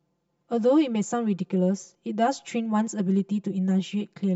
although it may sound ridiculous it does train one's ability to enunciate